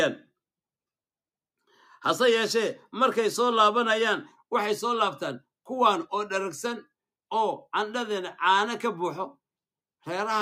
hase yeeshee markay soo laabanayaan waxay soo laabtaan kuwan oo dharagsan oo candhadeena caano ka buuxo reerahana